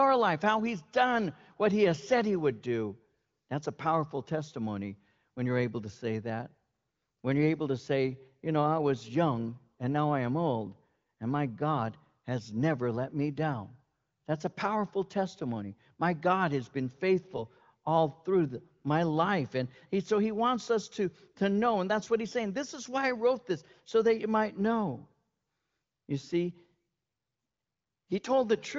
your life, how He's done what He has said He would do. That's a powerful testimony when you're able to say that. When you're able to say, you know, I was young and now I am old, and my God has never let me down. That's a powerful testimony. My God has been faithful all through the, my life. And he, so he wants us to, to know. And that's what he's saying. This is why I wrote this, so that you might know. You see, he told the